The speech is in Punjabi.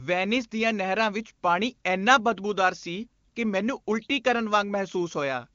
ਵੇਨਿਸ ਦੀਆਂ ਨਹਿਰਾਂ ਵਿੱਚ ਪਾਣੀ ਇੰਨਾ ਬਦਬੂਦਾਰ ਸੀ ਕਿ ਮੈਨੂੰ ਉਲਟੀ ਕਰਨ ਵਾਂਗ ਮਹਿਸੂਸ ਹੋਇਆ।